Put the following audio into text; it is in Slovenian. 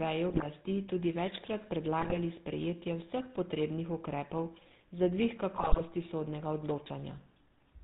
veji oblasti tudi večkrat predlagali sprejetje vseh potrebnih ukrepov za dvig kakovosti sodnega odločanja.